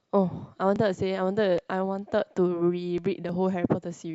oh I wanted to say I wanted I wanted to reread the whole Harry Potter series